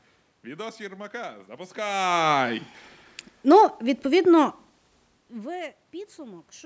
Відос Єрмака, запускай! Ну, відповідно, в підсумок, що